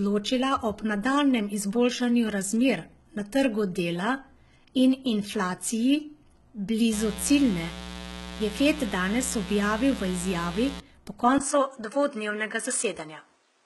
odločila ob nadaljnjem izboljšanju razmer na trgu dela in inflaciji blizu ciljne, je Fed danes objavil v izjavi po koncu dvodnevnega zasedanja.